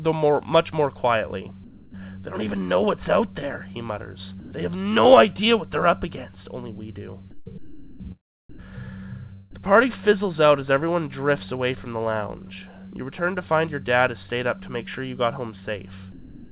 though more, much more quietly. They don't even know what's out there, he mutters. They have no idea what they're up against. Only we do party fizzles out as everyone drifts away from the lounge. You return to find your dad has stayed up to make sure you got home safe.